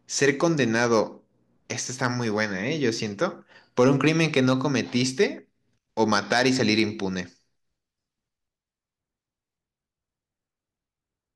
¿Ser condenado? Esta está muy buena, ¿eh? Yo siento. ¿Por un crimen que no cometiste o matar y salir impune?